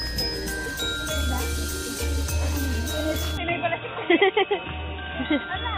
Ay, may pala si Ano?